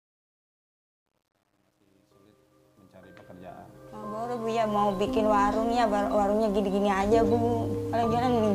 saya yang ada di sana juga sekarang masih sulit mencari pekerjaan. Nah, baru Bu ya mau bikin warung ya, warungnya gini-gini aja Bu. Kalau jalan